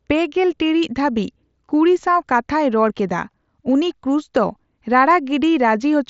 ᱯᱮᱜᱮᱞ ᱴᱤᱲᱤᱡ ᱫᱷᱟᱹᱵᱤᱡ ᱠᱩᱲᱤ ᱥᱟᱣ ᱠᱟᱛᱷᱟᱭ ᱨᱚᱲ ᱠᱮᱫᱟ, ᱩᱱᱤ ᱠᱨᱩᱥ ᱫᱚ ᱨᱟᱲᱟ ᱜᱤᱰᱤᱭ ᱨᱟᱹᱡᱤ